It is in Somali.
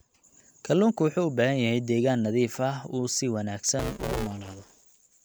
Kalluunku wuxuu u baahan yahay deegaan nadiif ah si uu si wanaagsan ugu noolaado.